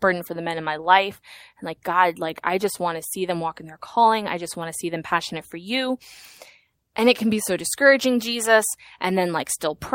burden for the men in my life. And like, God, like, I just want to see them walk in their calling. I just want to see them passionate for you. And it can be so discouraging, Jesus. And then, like, still